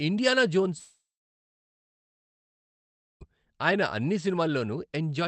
Indiana జోన్స్గా ఆయన అన్ని సినిమాల్లోనూ ఎంజాయ్